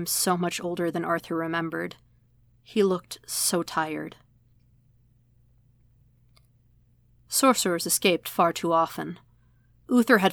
so much older than Arthur remembered. He looked so tired. Sorcerers escaped far too often. Uther had